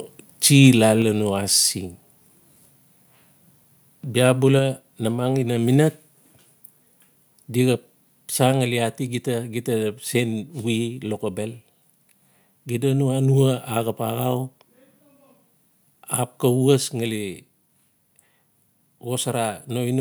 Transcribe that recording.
tsi la lain no asiseng. Bia bula namang ina minat, di xap san ngali ati gita-gita sen we lokobel, xida no anua axap axau, axap xa was ngali xosara no